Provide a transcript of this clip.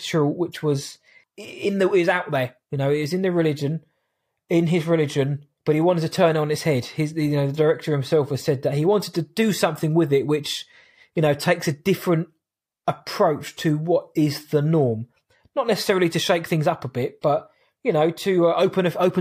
ritual which was in the is out there. You know, it was in the religion, in his religion, but he wanted to turn on its head. His, you know, the director himself has said that he wanted to do something with it, which, you know, takes a different approach to what is the norm. Not necessarily to shake things up a bit, but you know, to uh, open open